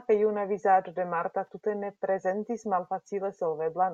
kaj juna vizaĝo de Marta tute ne prezentis malfacile solveblan